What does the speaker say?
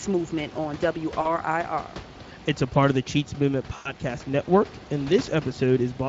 Movement on WRIR. It's a part of the Cheats Movement Podcast Network, and this episode is brought